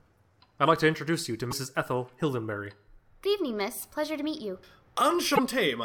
I'd like to introduce you to Mrs. Ethel Hildenberry. Good evening, miss. Pleasure to meet you. Enchante,